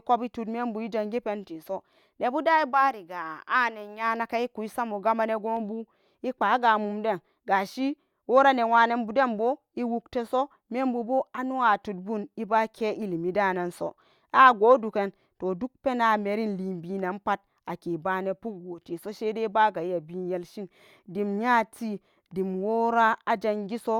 kup itud membu ijangi penteso nebuda ibariga anenya naken iku samo gamen igwobu i kpa'aga mumden gashi wora nyawananbuden bo iwugteso membubo ano atubun iba kya ilimida nenso ago dogan, toh duk penan a merin libinan pat ake bana pukwo teso baga iyabiyelshin dim nyati dimwora a jangiso